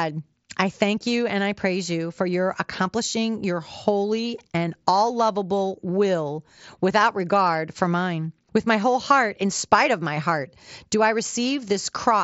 I thank you and I praise you for your accomplishing your holy and all lovable will without regard for mine. With my whole heart, in spite of my heart, do I receive this cross